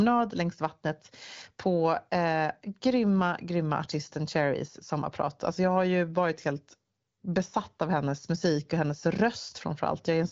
promenad längs vattnet på eh, grymma, grymma artisten Cherries sommarprat. Alltså jag har ju varit helt besatt av hennes musik och hennes röst framförallt. Jag är en